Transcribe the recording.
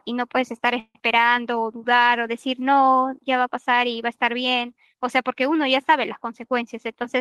y no puedes estar esperando o dudar o decir no, ya va a pasar y va a estar bien. O sea, porque uno ya sabe las consecuencias. Entonces,